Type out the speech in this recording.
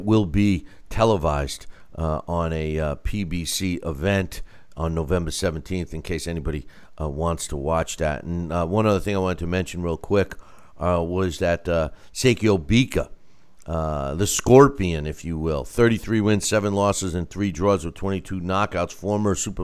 will be televised uh, on a uh, PBC event on November 17th in case anybody uh, wants to watch that. And one other thing I wanted to mention real quick was that uh, Sakio Bika uh, the Scorpion, if you will. 33 wins, 7 losses, and 3 draws with 22 knockouts. Former super